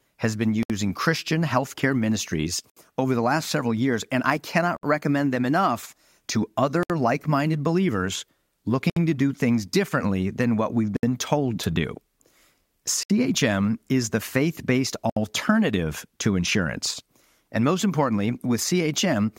has been using Christian healthcare ministries over the last several years, and I cannot recommend them enough to other like minded believers looking to do things differently than what we've been told to do. CHM is the faith based alternative to insurance. And most importantly, with CHM,